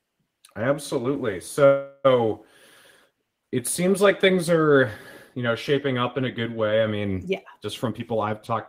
Absolutely. So it seems like things are, you know, shaping up in a good way. I mean, yeah. just from people I've talked